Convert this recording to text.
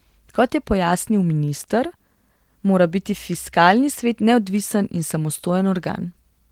Kot je pojasnil minister, mora biti fiskalni svet neodvisen in samostojen organ.